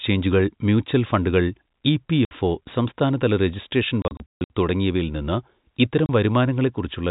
എക്സ്ചേഞ്ചുകൾ, mutual ഫണ്ടുകൾ, EPFO, സംസ്ഥാനതല registration വകുപ്പുകൾ തുടങ്ങിയവയിൽ നിന്ന് ഇത്തരം വരുമാനങ്ങളെക്കുറിച്ചുള്ള